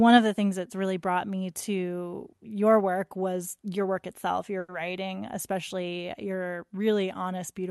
one of the things that's really brought me to your work was your work itself, your writing, especially your really honest, beautiful